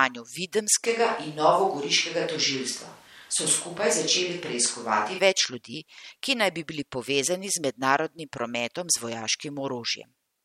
videmskega in novogoriškega tožilstva so skupaj začeli preiskovati več ljudi, ki naj bi bili povezani z mednarodnim prometom z vojaškim orožjem.